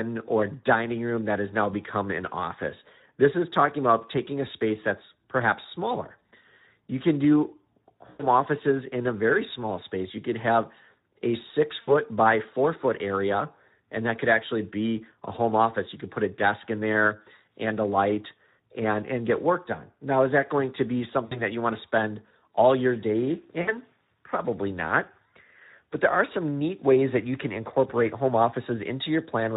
or dining room that has now become an office. This is talking about taking a space that's perhaps smaller. You can do home offices in a very small space. You could have a six foot by four foot area, and that could actually be a home office. You could put a desk in there and a light and, and get work done. Now, is that going to be something that you want to spend all your day in? Probably not. But there are some neat ways that you can incorporate home offices into your plan